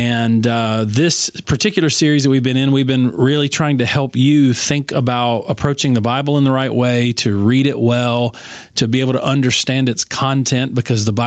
And uh, this particular series that we've been in, we've been really trying to help you think about approaching the Bible in the right way, to read it well, to be able to understand its content, because the